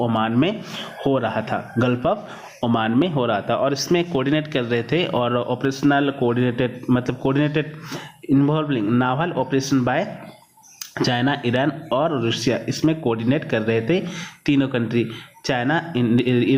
Oman में हो रहा था गल्फ ऑफ ओमान में हो रहा था और इसमें कोऑर्डिनेट कर रहे थे और ऑपरेशनल कोऑर्डिनेटेड मतलब coordinated involving naval operation by China Iran और रूसिया इसमें कोऑर्डिनेट कर रहे थे तीनों कंट्री चाइना ईरान